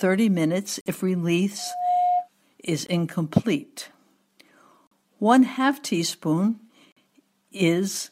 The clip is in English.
30 minutes if release is incomplete. One half teaspoon is